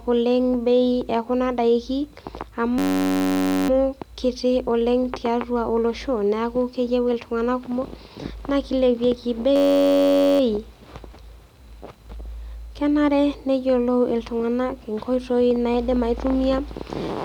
oleng'  bei ekuna daiki amu kiti oleng' tiatua olosho neaku keyeu iltung'ana kumok naa keilepieki  bei. Kenare neyiolou iltung'anak inkoitoi naaidim aitumia